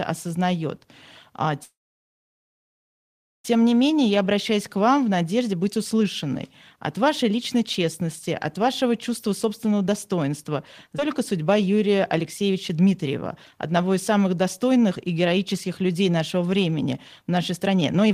осознает». А, тем не менее, я обращаюсь к вам в надежде быть услышанной. От вашей личной честности, от вашего чувства собственного достоинства только судьба Юрия Алексеевича Дмитриева, одного из самых достойных и героических людей нашего времени в нашей стране, но и